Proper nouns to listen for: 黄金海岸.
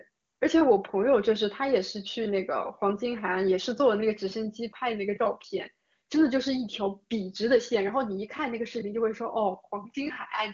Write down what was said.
而且我朋友就是他也是去那个黄金海岸，也是坐那个直升机拍那个照片，真的就是一条笔直的线，然后你一看那个视频就会说，哦，黄金海岸